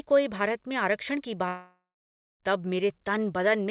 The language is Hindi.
कोई भारत में आरक्षण की बात तब मेरे तन बदन